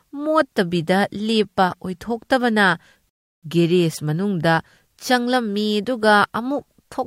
ꯃꯣꯠꯇꯕꯤꯗ ꯂꯦꯞꯄ ꯑꯣꯏꯊꯣꯛꯇꯕꯅ ꯒꯦꯔꯦꯖ ꯃꯅꯨꯡꯗ ꯆꯪꯂꯝꯃꯤ ꯑꯗꯨꯒ ꯑꯃꯨꯛ